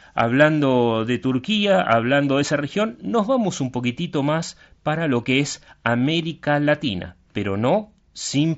hablando de Turquía, hablando de esa región, nos vamos un poquitito más para lo que es América Latina, pero no sin